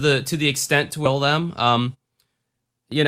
the to the extent to where kill them. Um, you